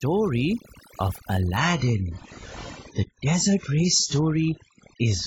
story of Aladdin. The Desert Race story is